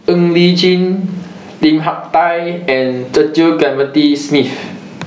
Ng Li Chin Lim Hak Tai and Cecil Clementi Smith